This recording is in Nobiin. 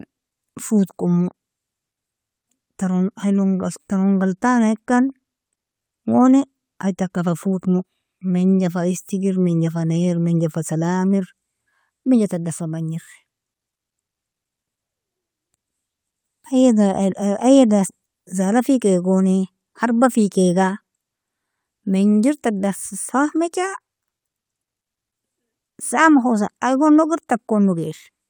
footkomo, taron galtana ikan goni ie taka fafootmo minja fa isigr minja fa ner minja fa salamer minja tadan fa bajner iea da zala fikaigoni harb fikiga minjer, tadan fahamija samhosa igon noger takon noga.